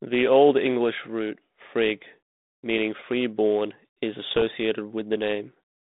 The Old English root "frig", meaning "free born", is associated with the name.